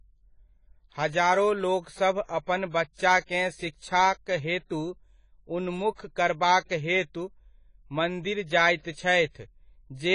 हजारो लोकसभ अपन बच्चाकेँ शिक्षाक हेतु उन्मुख करबाक हेतु मन्दिर जाइत छथि जे